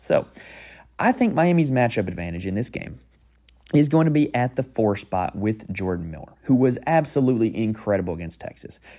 So I think Miami's matchup advantage in this game is going to be at the four spot with Jordan Miller, who was absolutely incredible against Texas.